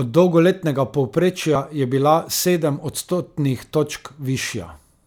Od dolgoletnega povprečja je bila sedem odstotnih točk višja.